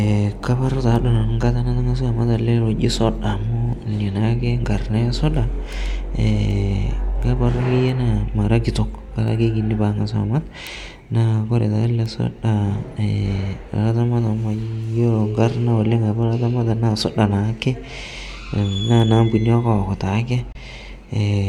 kaporor naa nanu nkata nemenyori oleng' najji soda ina naake nkarn nayii soda mara kitok kake ore taa elesoda naa iyolo inkarn oleng' olaramatani naa suda naa ake naa ena ampuni ee coke naa ake